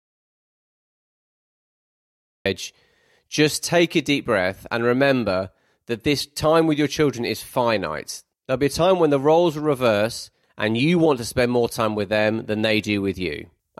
or edge, just take a deep breath and remember that this time with your children is finite. There'll be a time when the roles will reverse and you want to spend more time with them than they do with you.